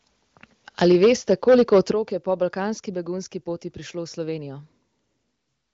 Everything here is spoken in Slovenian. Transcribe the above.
Ali veste, koliko otrok je po balkanski begunski poti prišlo v Slovenijo?